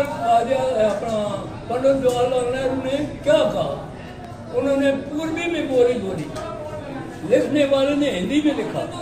अपना पंडित जवाहरलाल नेहरू ने क्या कहा उन्होंने पूर्वी में बोली बोली लिखने वाले ने हिंदी में लिखा